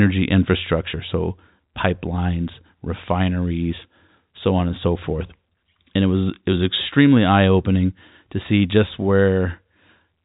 energy infrastructure. So pipelines, refineries, so on and so forth. And it was it was extremely eye opening to see just where